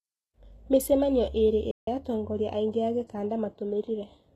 Micemanio iri atongoria aingi a gikanda matumirire.